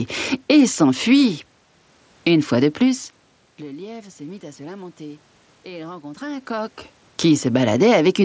et s'enfuit. Une fois de plus, le lièvre se mit à se lamenter, et il rencontra un coq, qui se baladait avec une